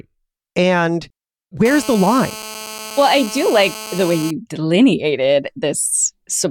And where's the line? Well, I do like the way you delineated this